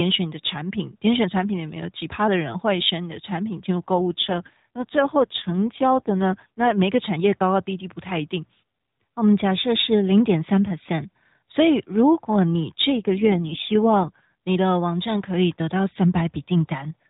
选你的产品，点选产品里面有几趴的人会选你的产品进入购物车。那最后成交的呢？那每个产业高高低低不太一定。我们假设是零点三 percent。所以，如果你这个月你希望你的网站可以得到三百笔订单，